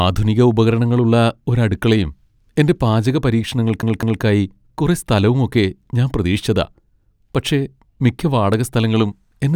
ആധുനിക ഉപകരണങ്ങളുള്ള ഒരു അടുക്കളയും എന്റെ പാചക പരീക്ഷണങ്ങൾക്കായി കുറെ സ്ഥലവും ഒക്കെ ഞാൻ പ്രതീക്ഷിച്ചതാ , പക്ഷേ മിക്ക വാടക സ്ഥലങ്ങളും എന്നെ